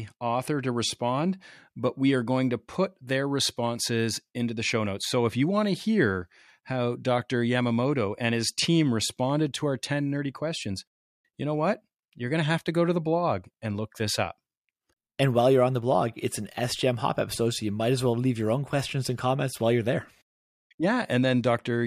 author to respond, but we are going to put their responses into the show notes. So if you want to hear how Dr. Yamamoto and his team responded to our 10 nerdy questions, you know what? You're going to have to go to the blog and look this up. And while you're on the blog, it's an SGEM Hop episode, so you might as well leave your own questions and comments while you're there. Yeah, and then Dr.